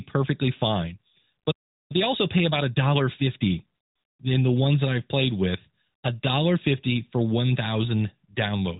perfectly fine, but they also pay about a dollar fifty in the ones that I've played with. A dollar fifty for 1,000 downloads.